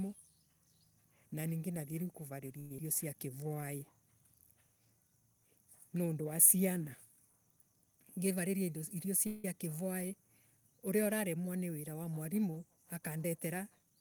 nanie nginathie riu kuvariria irio cia kivwaii, Nondu wa ciana ngivariria irio cia kirwaii uria araremwa ni wira wa mwarimu akandetera